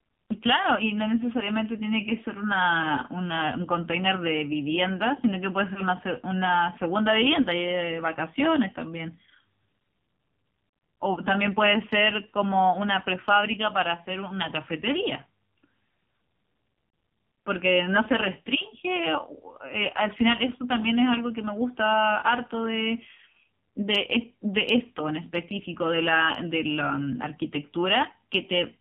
Claro, y no necesariamente tiene que ser una, una- un container de vivienda, sino que puede ser una, se- una segunda vivienda y de vacaciones también. O también puede ser como una prefábrica para hacer una cafetería, porque no se restringe. o- eh, al final, eso también es algo que me gusta harto de, de, es- de esto en específico, de la, de la mm, arquitectura, que te,